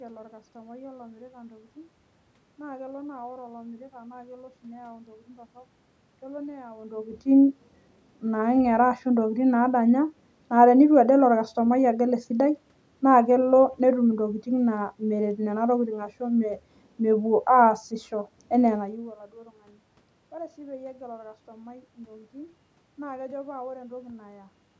orkastomai olomirita intokiting naa kelo naa ore olomirita naa kelo oshi neyau intokiting torrok kelo neyau intokiting naang'era ashu intokiting nadanya naa tenitu ade elo orkastomai agel esidai naa kelo netum intokiting naa meret nena tokiting ashu me mepuo aasisho enaa enayieu oladuo tung'ani ore sii peyie egel orkastomai intokiting naa kejo paa ore entoki naya